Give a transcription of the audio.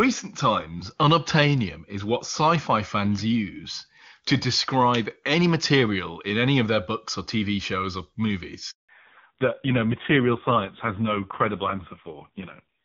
recent times, unobtainium is what sci fi fans use to describe any material in any of their books or TV shows or movies that, you know, material science has no credible answer for, you know.